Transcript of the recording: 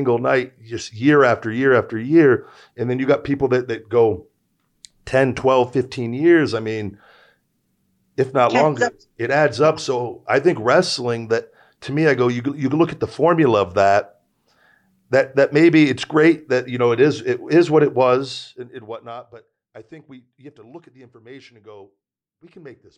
single night, just year after year after year. And then you got people that, that go 10, 12, 15 years. I mean, if not longer, it adds up. So I think wrestling that to me, I go, you, you look at the formula of that, that, that maybe it's great that, you know, it is, it is what it was and, and whatnot. But I think we, you have to look at the information and go, we can make this